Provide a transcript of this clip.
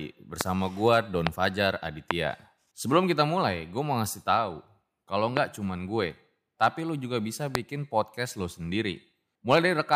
bersama gue Don Fajar Aditya. Sebelum kita mulai, gue mau ngasih tahu kalau nggak cuman gue, tapi lo juga bisa bikin podcast lo sendiri. Mulai dari